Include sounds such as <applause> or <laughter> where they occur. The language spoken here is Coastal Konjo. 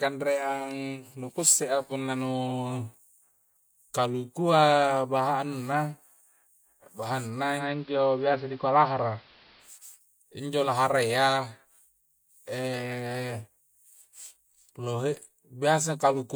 kanre-kanreang nu keissea na nu kalukua bahanna bahana injo biasa dikuai lahara injo lahara ya <hesitation> lohe, biasa kaluku